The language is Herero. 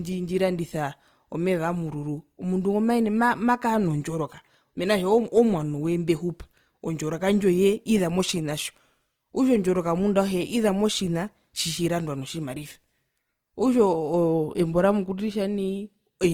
ndjirandisa omeva wamururu omundu ngo maene makara nondjoroka mena rokutja omwanowe mbwehupa ondjoroka indjoye iza motjina tjo okutja ondjoroka yomundu auhe iza motjina tjitjirandwa notjimariva okutja oo o embo ramukuru ritja nai